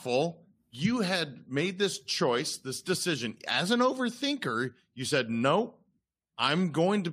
awful, you had made this choice, this decision. As an overthinker, you said, nope, I'm going to